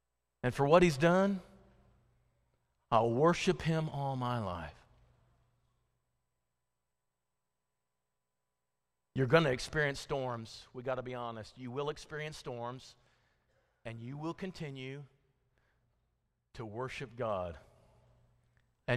And for what he's done, I'll worship him all my life. You're going to experience storms. We got to be honest. You will experience storms, and you will continue to worship God. And